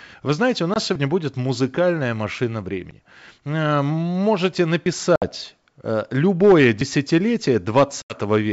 Вы знаете, у нас сегодня будет музыкальная машина времени. Э, можете написать э, любое десятилетие 20